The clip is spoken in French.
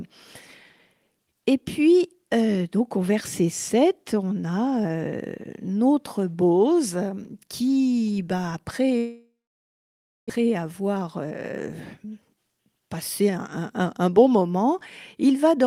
Et puis euh, donc au verset 7, on a notre Bose qui, bah, après, après avoir passer un, bon moment, il va